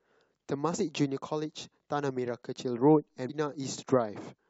Temasek Junior College Tanah Merah Kechil Road and Marina East Drive